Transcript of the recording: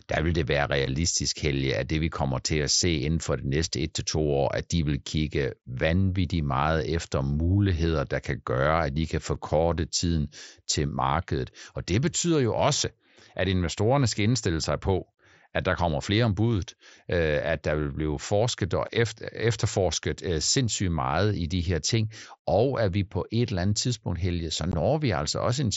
der vil det være realistisk, Helge, at det vi kommer til at se inden for de næste et til to år, at de vil kigge vanvittigt meget efter muligheder, der kan gøre, at de kan forkorte tiden til markedet. Og det betyder jo også, at investorerne skal indstille sig på, at der kommer flere om budet, øh, at der vil blive forsket og efter, efterforsket øh, sindssygt meget i de her ting, og at vi på et eller andet tidspunkt helge, så når vi altså også en